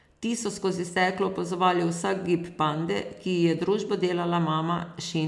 Ti so skozi steklo opazovali vsak gib pande, ki ji je družbo delala mama Šin